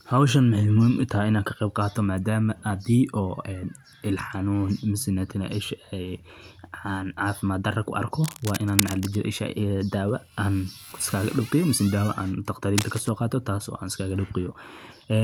Howshan waxee muhiim utahay in an ka qeb qato madama hadii oo il xanun mase cafimaad dare u arko waa in dawa kaso qato si an iskaga dibqiyo ee